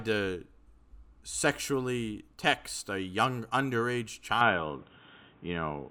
to sexually text a young underage child, you know,